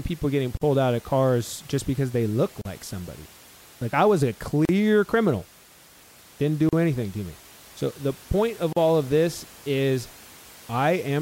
people getting pulled out of cars just because they look like somebody. Like I was a clear criminal, didn't do anything to me. So the point of all of this is I am